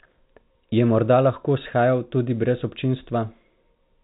Je morda lahko shajal tudi brez občinstva?